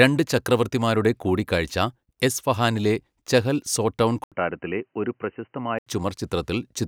രണ്ട് ചക്രവർത്തിമാരുടെ കൂടിക്കാഴ്ച, എസ്ഫഹാനിലെ ചെഹൽ സോടൗൺ കൊട്ടാരത്തിലെ, ഒരു പ്രശസ്തമായ ചുമർചിത്രത്തിൽ